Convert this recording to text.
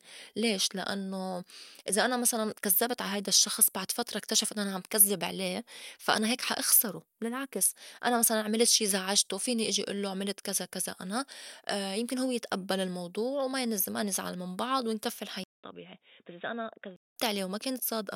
ليش؟ لأنّو إذا أنا مسلاً كزّبت عا هيدا الشّخص بعد فترة اكتشف إنّو أنا عم كزّب عليه فا أنا هيك حا إخسرو، بالعكس أنا مسلاً عملت شي زعجتو فيني إجي ألّو عملت كزا- كزا أنا يمكن هوّ يتئبّل الموضوع وما- ينز ما نزعل من بعض ونكفّي الحياة طبيعي. بس إذا أنا كزّبت عليه وما كنت صادئة